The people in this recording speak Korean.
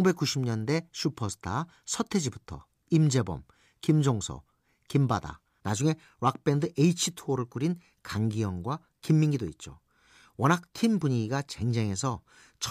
1990년대 슈퍼스타 서태지부터 임재범, 김종서, 김바다, 나중에 락밴드 H2O를 꾸린 강기영과 김민기도 있죠. 워낙 팀 분위기가 쟁쟁해서